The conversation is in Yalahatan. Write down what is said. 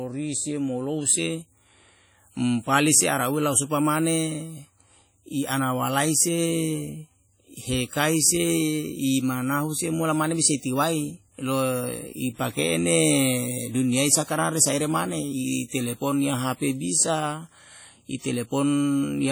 rise mo lou se mpali se araue lau supa mane i ana walai se hekai se i manahu se mola mane bisa i tiwai lo i pake'ene dunyai saka rare saere mane i telepon ya hp bisa i telepon